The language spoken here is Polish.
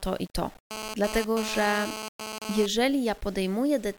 to i to. Dlatego, że jeżeli ja podejmuję